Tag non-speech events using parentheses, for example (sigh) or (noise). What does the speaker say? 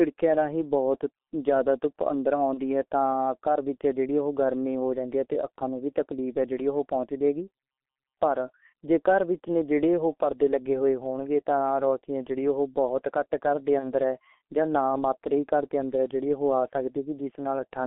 کھڑکیاں رہیں بہت زیادہ تُپ اندر آؤندی ہے تے جیہڑا وی گھر بانی وچ ہووے اوہنوں اکھاں نوں بڑی تکلیف ہوندی ہے۔ پر جے گھر وچ جیہڑے ہن پردے لگے ہوئے، اوہ نے در (unintelligible) بہت کٹ کر دینے، جے نامماتر ہی کردے اتنا جیہڑا ہو سکّے جی، جس نال ٹھنڈ